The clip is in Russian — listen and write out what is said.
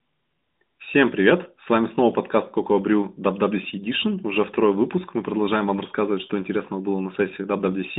Всем привет! С вами снова подкаст Cocoa Brew WWDC Edition. Уже второй выпуск. Мы продолжаем вам рассказывать, что интересного было на сессиях WWDC.